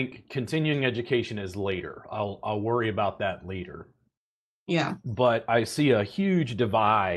think continuing education is later. I'll I'll worry about that later. Yeah. But I see a huge divide